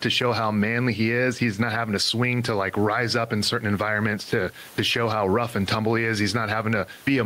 to show how manly he is. He's not having to swing to like rise up in certain environments to to show how rough and tumble he is. He's not having to be